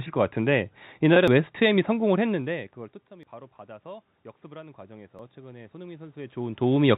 것 같은데 이날은 웨스트햄이 성공을 했는데 그걸 토트넘이 바로 받아서 역습을 하는 과정에서 최근에 손흥민 선수의 좋은 도움이